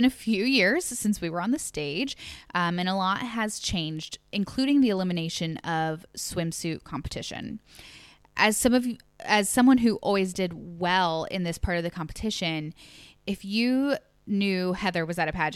a few years since we were on the stage, um, and a lot has changed, including the elimination of swimsuit competition. As some of you, as someone who always did well in this part of the competition, if you knew Heather was at a